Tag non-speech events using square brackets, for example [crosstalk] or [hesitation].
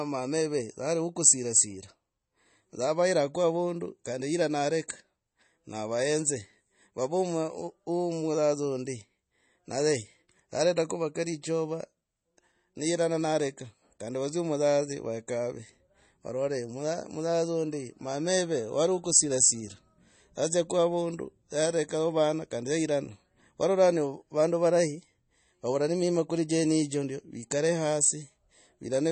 mama eve nali wa kusirasira adza avairako avundu kandi yirananeka na avaenze vawe [hesitation] wo omusadza ndi arehi naledako kavalichora ni yiranareka kandi vadzio wo musazi, vakave, varore musazi uyu ndi mama eve wali wa kusirasira. adziako avundu yarokao vana kandi yairana varora ni vandu varahi vavorane mima kuli genojo ndio vikale hasi, ulirane